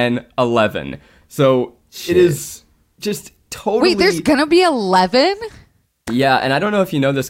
10, 11. So Shit. it is just totally Wait, there's going to be 11? Yeah, and I don't know if you know this